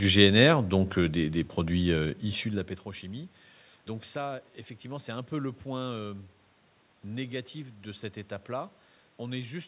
GNR, donc euh, des, des, produits issus de la pétrochimie. Donc ça, effectivement, c'est un peu le point négatif de cette étape-là. On n'est